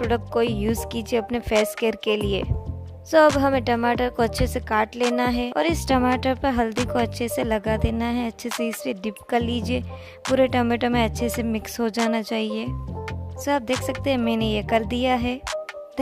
product को use कीजिए अपने फेस केयर के लिए सो अब हमें टमाटर को अच्छे से काट लेना है और इस टमाटर पर हल्दी को अच्छे से लगा देना है अच्छे से इसे डिप कर लीजिए पूरे टमाटर में अच्छे से मिक्स हो जाना चाहिए सो आप देख सकते हैं मैंने ये कर दिया है